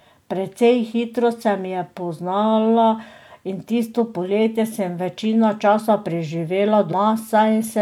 Precej hitro se mi je poznala in tisto poletje sem večino časa preživela doma, saj se